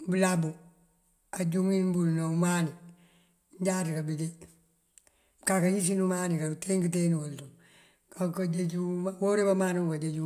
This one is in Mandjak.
Bëlabu ajúŋ imbul ná umani njáaţ kabíndee kanká wísën umani karu kanteen kënteen wël ţun. uwora ubabanu kanjeeju